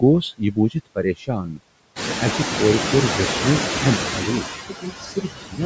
گوس یہٕ بوٗزِتھ پریشان ز اکہ کورِ کوٚر ویشنو كھین شروع تہٕ گٔیہ صرف مٮ۪وٕ